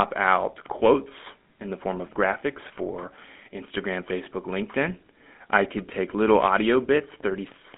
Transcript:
out quotes in the form of graphics for Instagram, Facebook, LinkedIn. I could take little audio bits, 30